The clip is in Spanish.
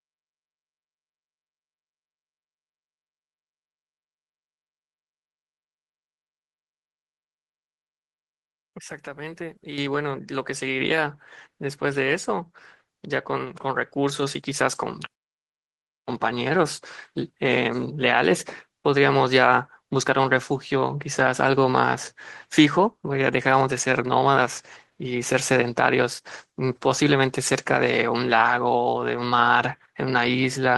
Exactamente. Y bueno, lo que seguiría después de eso, ya con, con recursos y quizás con, compañeros l- em, leales, podríamos ya buscar un refugio quizás algo más fijo, ya dejamos de ser nómadas y ser sedentarios, mm, posiblemente cerca de un lago, o de un mar, en una isla